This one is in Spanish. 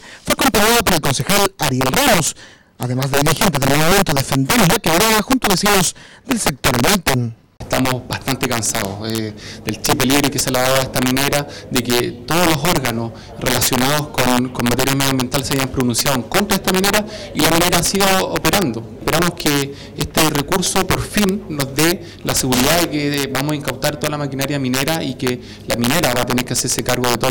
fue acompañado por el concejal Ariel Ramos, Además de dirigentes del movimiento Defendamos la Quebrada junto a vecinos del sector El Maitén estamos bastante cansados eh, del chip libre que se le ha dado a esta minera, de que todos los órganos relacionados con, con materia medioambiental se hayan pronunciado en contra de esta minera y la minera siga operando. Esperamos que este recurso por fin nos dé la seguridad de que vamos a incautar toda la maquinaria minera y que la minera va a tener que hacerse cargo de todo